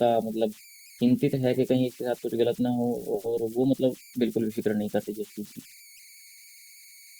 मतलब चिंतित है कि कहीं इसके साथ कुछ गलत ना हो और वो मतलब बिल्कुल भी फिक्र नहीं करती इस चीज की